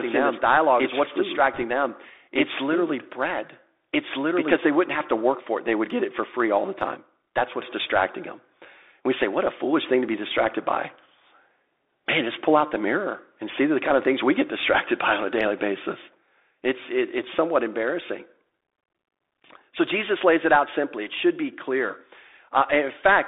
to see in this dialogue is what's distracting them. It's food. It's literally bread because they wouldn't have to work for it. They would get it for free all the time. That's what's distracting them. We say, what a foolish thing to be distracted by. Man, just pull out the mirror and see the kind of things we get distracted by on a daily basis. It's, it, it's somewhat embarrassing. So Jesus lays it out simply. It should be clear. Uh, in fact,